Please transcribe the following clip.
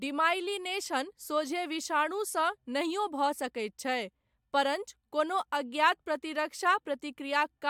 demyelination सोझे विषाणुसँ नहियो भऽ सकैत छै परञ्च कोनो अज्ञात प्रतिरक्षा प्रतिक्रियाक